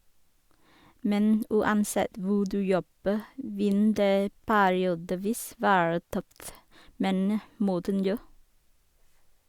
Men uansett hvor du jobber, vil det periodevis være tøft, mener Morten Njå.